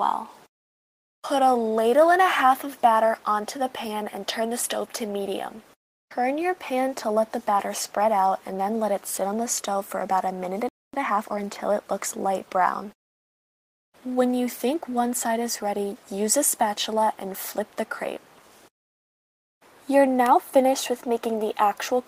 well. Put a ladle and a half of batter onto the pan and turn the stove to medium. Turn your pan to let the batter spread out and then let it sit on the stove for about a minute and a half or until it looks light brown. When you think one side is ready, use a spatula and flip the crepe. You're now finished with making the actual